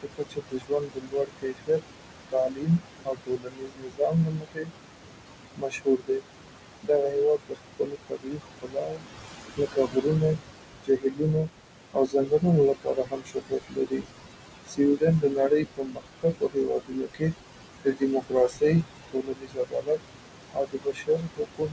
په کچه د ژوند د لوړ کیفیت، تعلیم، او ټولنیز نظام له مخې مشهور دی. دغه هېواد د خپلو طبیعي ښکلاو، لکه غرونو، جهیلونو، او ځنګلونو لپاره هم شهرت لري. سویډن د نړۍ په مخکښو هېوادونو کې د ډیموکراسۍ، ټولنیز عدالت، او د بشر حقونو